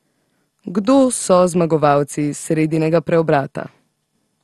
Kdo so zmagovalci sredinega preobrata?